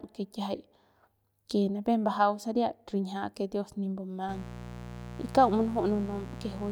que kiajay que nipep mbajau saria rinjia que dios nip mbumang y kaung munujum nu'uejem y kaung munujum nunum que juy